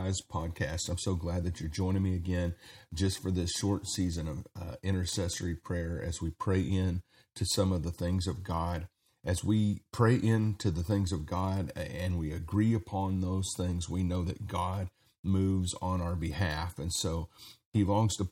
podcast. I'm so glad that you're joining me again just for this short season of uh, intercessory prayer as we pray in to some of the things of God. As we pray in to the things of God and we agree upon those things, we know that God moves on our behalf. And so he longs to